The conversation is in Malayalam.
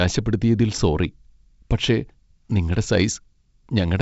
നിരാശപ്പെടുത്തിയതിൽ സോറി, പക്ഷേ നിങ്ങടെ സൈസ് ഞങ്ങടെ